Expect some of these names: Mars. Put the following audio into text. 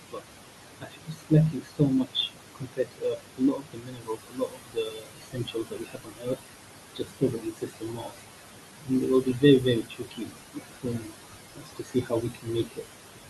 but actually it's lacking so much compared to Earth. A lot of the minerals, a lot of the essentials that we have on Earth just doesn't exist on Mars. And it will be very, very tricky for us to see how we can make it